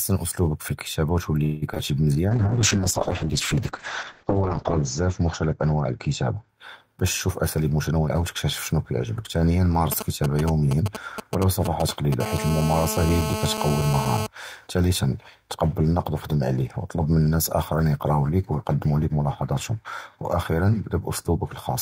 תְּחַסֵּן אֻסְלוּבְכּ פִי הַכְּתַאבָה וְתוֹלִי כַּתָּאב מְזִיּאַנָ, הָדּוּ שִׁי נְצִיחָאת לִי תְּפִידְכּ, אוּלָא אִקְרָא בְּזַבַּא מֻכְתַלְפַת אַנְוַאְע הַכְּתַאבָה בַּשּׁ תִּשּׁוּף אֻסְלוּבִּים מֻנַוַּע וְתִקְתַשְפ שְׁנּוּ כִּיַּעְגְּבְכּ, תִּנִיָּאן מַרֵס הַרְיוּדָה יוֹמִיָּאן וְלוּ וְסַפְחָאת קְלִילָה כִּיַּא הַמֻּמַארַסָה הִי לִי כִּתְקְּוִי הַמְּהָارָה, תִּלְתִּיָּאן תְּקַבֵּל הַנִּקּוּד וְאָחְדָם עָלֵיהּ וְאִטְלְבּ מִן הַנָּאס אַחְרִין יְקְרָאוּלְכּ וְיְקַדְּמוּ לִיך מֻלַחַاظָתְהּוּם, וְאַחֻ'ירָאן אַבְדָא בְּאֻסְלוּבְכּ הַחָאס